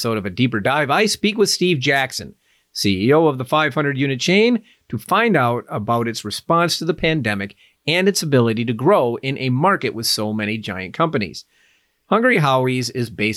of A Deeper Dive, I speak with Steve Jackson, CEO of the 500 unit chain, to find out about its response to the pandemic and its ability to grow in a market with so many giant companies. Hungry Howie's is based